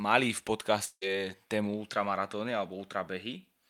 mali v podcaste tému ultramaratóny alebo ultrabehy.